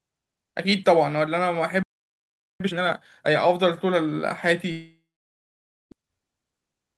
أكيد طبعا ولا أنا ما أحبش إن أنا آه، أفضل طول حياتي